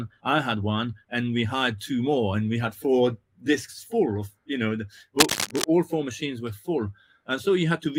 I had one, and we hired two more, and we had four discs full of you know the, all four machines were full. And so you had to